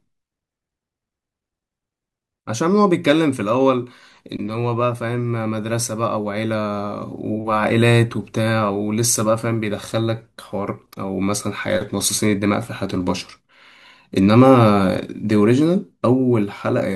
عشان هو بيتكلم في الاول ان هو بقى فاهم مدرسه بقى وعيله وعائلات وبتاع ولسه بقى فاهم بيدخلك حوار او مثلا حياه مصاصين الدماء في حياه البشر انما دي اوريجينال اول حلقه يا